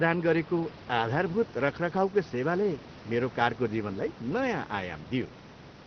प्रदान गरेको आधारभूत रखरखाउको सेवाले मेरो कारको जीवनलाई नयाँ आयाम दियो,